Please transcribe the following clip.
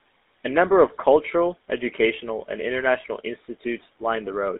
A number of cultural, educational, and international institutions line the road.